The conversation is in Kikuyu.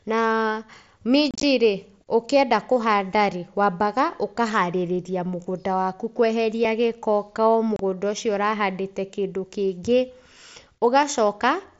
na minji-rĩ, ũkĩenda kũhanda-rĩ, wambaga ũkaharĩrĩria mũgũnda waku kũeheria gĩko ko mũgũnda ũcio ũrahandĩte kĩndĩ kĩngĩ, ũgacoka